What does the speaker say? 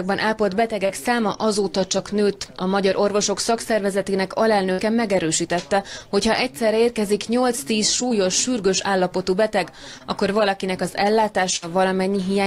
ápolt betegek száma azóta csak nőtt. A Magyar Orvosok Szakszervezetének alelnöke megerősítette, hogy ha egyszerre érkezik 8-10 súlyos, sürgős állapotú beteg, akkor valakinek az ellátása valamennyi hiányt